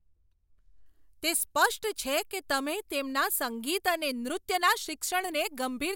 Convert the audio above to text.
તે સ્પષ્ટ છે કે તમે તેમના સંગીત અને નૃત્યના શિક્ષણને